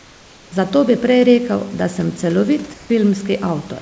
Zato bi prej rekel, da sem celovit filmski avtor.